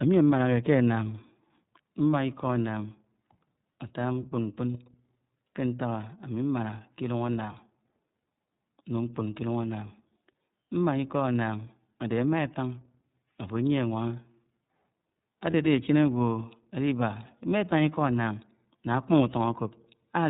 Ámi ámi mmanáke ké ánnáng, mmá Iḱo. ánnáng, áta ńkpḱpón ké ntak? ámi mañana. Ké ĺlung ánnang, núng nḱṕon ke ́llúng. ánnáng, mma íko ánmńg ádeh́e éma étan. áfo áyie éwaha, ádede éche ágwo, alib́a, éma étan iḱo ánnáng, ńah ákpóṉ. úto̱n áko̱p